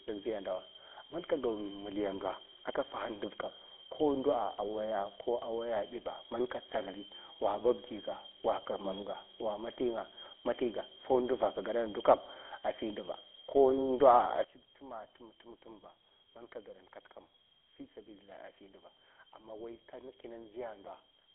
kina nziya a'ndawa man kina go meliya a' ndo man kina fan ndulkam ko ndo a' a waya'a, ko a waya'a, biba man ka tsanri wa masi ga a' kagan katkam a'tinduva ko ndo a shik tem'tem kam tam tamba man kagadan kat kan fisalilalai a' finduva a' man wai kina nziya a' ndo